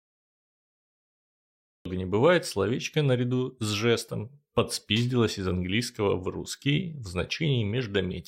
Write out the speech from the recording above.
много не бывает, словечко наряду с жестом подспиздилось из английского в русский в значении междометия,